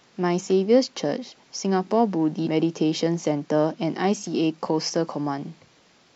My Saviour's Church Singapore Buddhist Meditation Centre and I C A Coastal Command